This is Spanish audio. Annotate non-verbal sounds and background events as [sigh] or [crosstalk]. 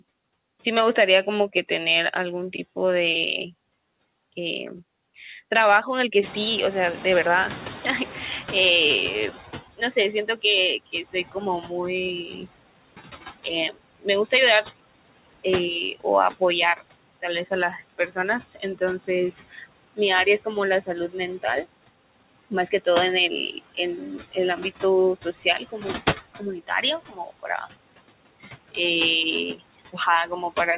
sí me gustaría como que tener algún tipo de em, trabajo en el que sí, o sea, de verdad, [laughs] eh, no sé, siento que, que soy como muy, em, me gusta ayudar eh, o apoyar tal vez a las personas. Entonces, mi área es como la salud mental. más que todo en el, en el ámbito social, comu- comunitario, como para, eh, ajá, como para las